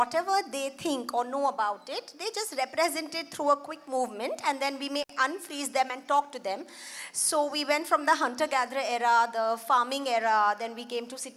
whatever they think or know about it. They just represent it through a quick movement and then we may unfreeze them and talk to them. So we went from the hunter-gatherer era, the farming era, then we came to